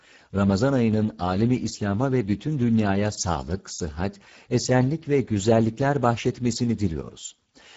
Ramazan ayının alemi İslam'a ve bütün dünyaya sağlık, sıhhat, esenlik ve güzellikler bahşetmesini diliyoruz.